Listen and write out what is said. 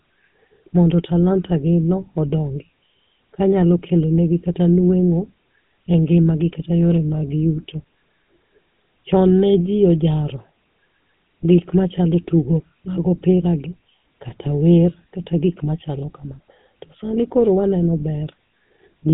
mondo talanta gi no odongi kanyalo kelo ne gi kata nwengo e ngima gi kata yore gi mag yuto ,chon ne ji ojaro gik machalo tugo mag opira gi kata wer kata gik machalo kamano to sani koro waneno ber ,ji